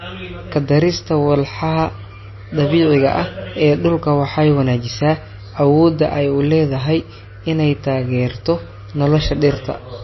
Ku darista walxaha dabiiciga ah ee dhulka waxay wanaajisaa awoodda ay u leedahay inay taageerto nolosha dhirta.